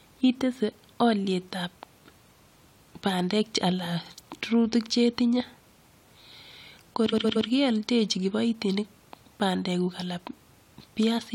itese akystab pandek ala rurutik chetinye, kir kealdechi kiboitinik pandeguk anan viasinik